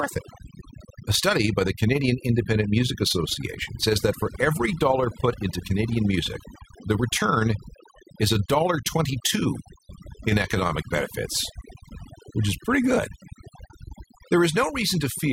worth it. A study by the Canadian Independent Music Association says that for every dollar put into Canadian music, the return is a dollar 22 in economic benefits, which is pretty good. There is no reason to fear